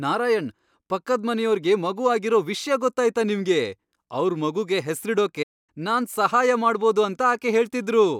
ನಾರಾಯಣ್, ಪಕ್ಕದ್ಮನೆಯೋರ್ಗೆ ಮಗು ಆಗಿರೋ ವಿಷ್ಯ ಗೊತ್ತಾಯ್ತಾ ನಿಮ್ಗೆ? ಅವ್ರ್ ಮಗುಗೆ ಹೆಸ್ರಿಡೋಕೆ ನಾನ್ ಸಹಾಯ ಮಾಡ್ಬೋದು ಅಂತ ಆಕೆ ಹೇಳ್ತಿದ್ರು.